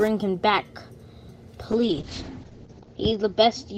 bring him back. Please. He's the best